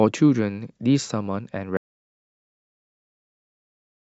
children discernment and